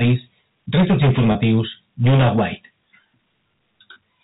rètols informatius i un aguait.